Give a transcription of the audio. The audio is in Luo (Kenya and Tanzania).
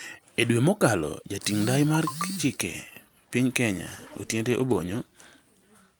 E dwe mokalo, Jating' ndai mar Chike e piny Kenya, Otiende Obonyo